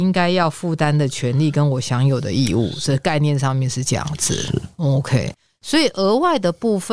应该要负担的权利跟我享有的义务，这概念上面是这样子。OK，所以额外的部分